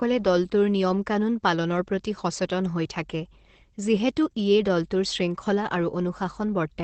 দলটোৰ নিয়ম কানুন পালনৰ প্ৰতি সচেতন হৈ থাকে যিহেতু ইয়েই দলটোৰ শৃংঙ্খলা আৰু অনুশাসন বৰ্তাই